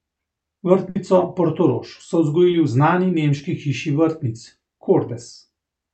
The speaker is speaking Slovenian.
Vrtnico Portorož so vzgojili v znani nemški hiši vrtnic Kordes.